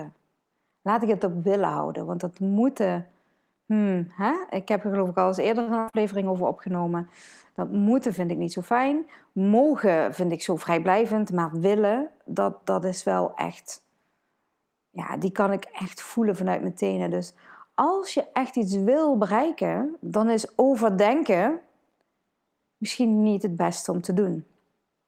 Laat ik het op willen houden, want dat moeten. Hmm, hè? Ik heb er geloof ik al eens eerder een aflevering over opgenomen. Dat moeten vind ik niet zo fijn. Mogen vind ik zo vrijblijvend, maar willen, dat, dat is wel echt. Ja, die kan ik echt voelen vanuit mijn tenen. Dus als je echt iets wil bereiken, dan is overdenken misschien niet het beste om te doen.